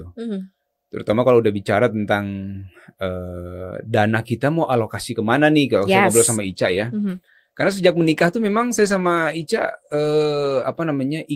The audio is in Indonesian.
Mm. Terutama kalau udah bicara tentang uh, dana kita mau alokasi kemana nih kalau yes. saya ngobrol sama Ica ya. Mm -hmm. Karena sejak menikah tuh memang saya sama Ica uh, apa namanya